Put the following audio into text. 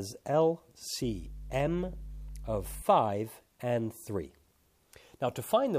LCM of 5 and 3. Now, to find the